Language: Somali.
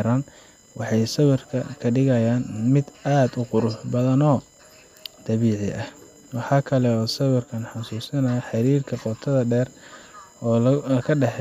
xeeran waxay sawirka ka dhigayaan mid aad u qurux badan oo dabiici ah. Waxa kale oo sawirkani xasuusinayaa xiriirka qotada dheer ee u dhexeeya